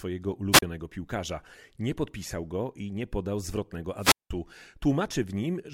swojego ulubionego piłkarza. Nie podpisał go i nie podał zwrotnego adresu. Tłumaczy w nim,